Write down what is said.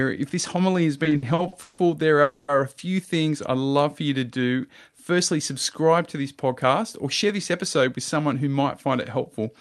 If this homily has been helpful, there are a few things I'd love for you to do. Firstly, subscribe to this podcast or share this episode with someone who might find it helpful.